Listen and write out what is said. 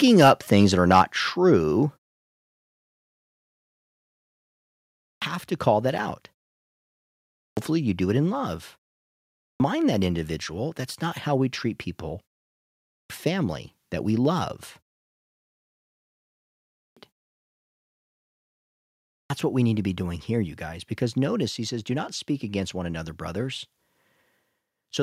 up things that are not true, have to call that out. hopefully you do it in love remind that individual that's not how we treat people family, that we love. Right? that's what we need to be doing here, you guys, because notice he says, do not speak against one another, brothers. So